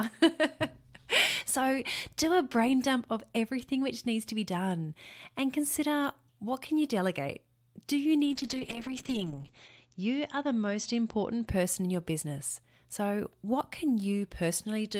so do a brain dump of everything which needs to be done and consider what can you delegate? Do you need to do everything? You are the most important person in your business. So, what can you personally